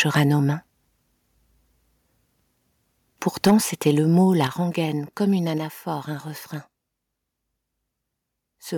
nos mains. Pourtant c'était le mot, la rengaine, comme une anaphore, un refrain. Ce